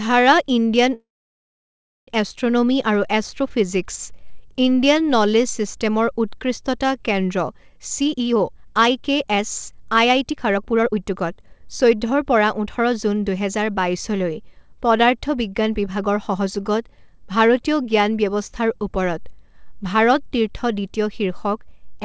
ধাৰা Indian astronomy আৰু astro physics Indian knowledge চিষ্টেমৰ উৎকৃষ্টতা কেন্দ্ৰ C E O I K S, I I T খড়গপুৰৰ উদ্যোগত চৈধ্য পৰা ওঠৰ জুন দুহেজাৰ বাইছলৈ পদাৰ্থ বিজ্ঞান বিভাগৰ সহযোগত ভাৰতীয় জ্ঞান ব্যৱস্থাৰ ওপৰত ভাৰত তীৰ্থ দ্বিতীয় শীৰ্ষক